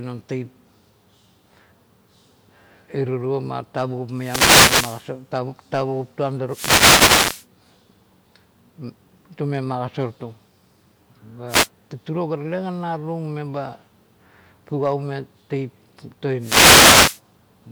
non teip iraruo ma tavugup maiam la tume magosar tavagup tavagup tuam la tume tume magosortung, ga tale kan natung meba fugaumeng tiep toime,